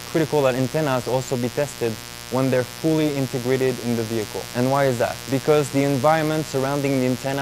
critical that antennas also be tested when they're fully integrated in the vehicle. And why is that? Because the environment surrounding the antenna